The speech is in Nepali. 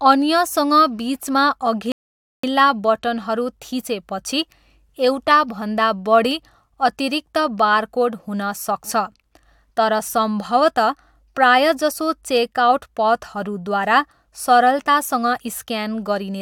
अन्यसँग बिचमा अघिल्ला बटनहरू थिचेपछि एउटाभन्दा बढी अतिरिक्त बारकोड हुन सक्छ, तर सम्भवतः प्रायजसो चेकआउट पथहरूद्वारा सरलतासँग स्क्यान गरिनेछ।